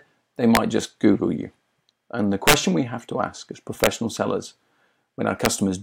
they might just Google you. And the question we have to ask as professional sellers, when our customers